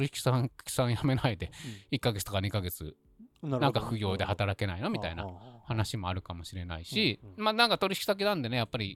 引先さん辞めないで、1ヶ月とか2ヶ月なんか不業で働けないのみたいな話もあるかもしれないし、まあなんか取引先なんでね、やっぱり